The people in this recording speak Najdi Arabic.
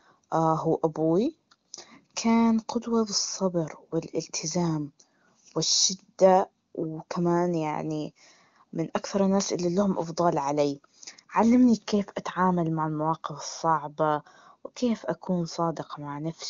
هو أبوي, كان قدوة بالصبر, والإلتزام, والشدة, وكمان يعني, من أكثر الناس اللي لهم أفضال علي, علمني كيف أتعامل مع المواقف الصعبة, وكيف أكون صادق مع نفسي